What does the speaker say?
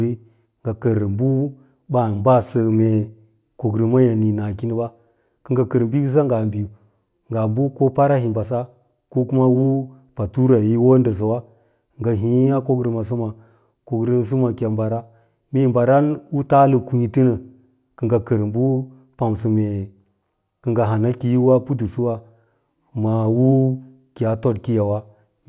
ngɚ kɚr bɚ ɓɚn baɗsɚ mee kokrima yi niinakɚnba, kɚ ngɚ kɚr bɚɓisa ngaa biu a bɚ para himbasa ko kuma u patura yi wodɚsɚwa ngɚ hii a kokrimasɚma, kokrima sɚma kiyi mbara, mee yi mbaran u taalɚ kwiiti nɚ kɚ ngɚ kɚr bɚ u pamsɚ mee kɚ ngɚ hana kiyo woa putsuwa ma u kiyas tor kiiyawa,